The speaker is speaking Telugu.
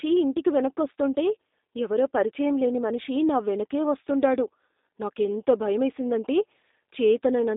ఇంటికి వెనక్కొస్తుంటే ఎవరో పరిచయంలేని మనిషి నా వెనకే వస్తుండాడు. నాకెంత భయమేసిందంటే చేతనైనంత